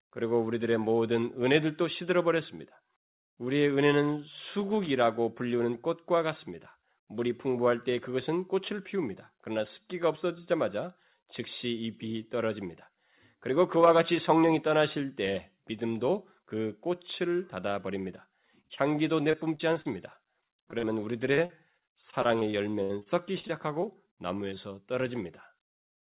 그리고 우리들의 모든 은혜들도 시들어 버렸습니다. 우리의 은혜는 수국이라고 불리우는 꽃과 같습니다. 물이 풍부할 때 그것은 꽃을 피웁니다. 그러나 습기가 없어지자마자 즉시 잎이 떨어집니다. 그리고 그와 같이 성령이 떠나실 때 믿음도 그 꽃을 닫아버립니다. 향기도 내뿜지 않습니다. 그러면 우리들의 사랑의 열매는 썩기 시작하고 나무에서 떨어집니다.